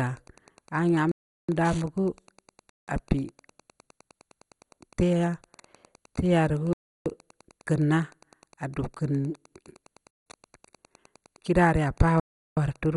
aah nyam dam bud gu, aah pii teyaah, dnaa, aah dub keunnkiiraa rii aah paa woru tu